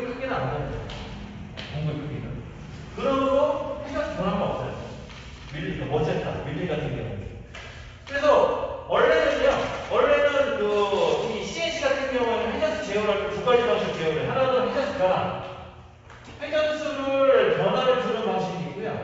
크기는 안 됩니다. 공구의 크기. 방식 주행에 하나는 해저수 변화. 해저스를 변화를 주는 방식이 있고요.